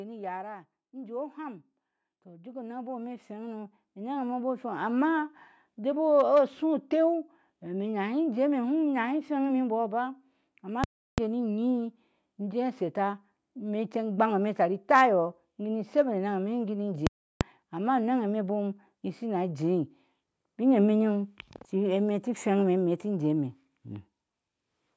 ni yara in je oham ts duk onaəgoma me feŋi anaŋ emebomeme, reŋ amma de boɔ shɔɔ tue ime nahe jema hum nahi nwemibɔɔ ba, amma jene inyi inje asheta ime incheŋ igbama me igtari i tayo inshema ana ame shin guni ijee amma anaŋ ame bɔɔm inshina jee bin a me yam shin ame tin feŋ me meti jeme